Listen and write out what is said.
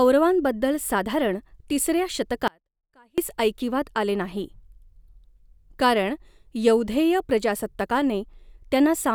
पौरवांबद्दल साधारण तिसऱ्या शतकात काहीच ऐकिवात आले नाही, कारण यौधेय प्रजासत्ताकाने त्यांना